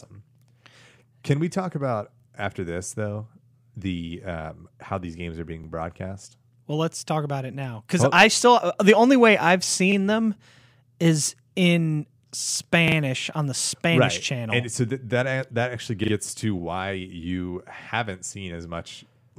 Can we talk about after this though the um, how these games are being broadcast? Well, let's talk about it now because oh. I still the only way I've seen them is in Spanish on the Spanish right. channel, and so th- that that actually gets to why you haven't seen as much.